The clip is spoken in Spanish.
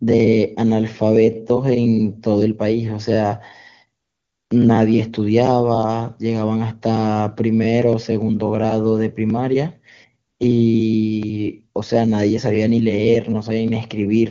de analfabetos en todo el país, o sea, nadie estudiaba, llegaban hasta primero o segundo grado de primaria y, o sea, nadie sabía ni leer, no sabían ni escribir,